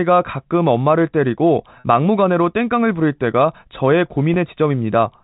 아이가 가끔 엄마를 때리고 막무가내로 땡깡을 부릴 때가 저의 고민의 지점입니다.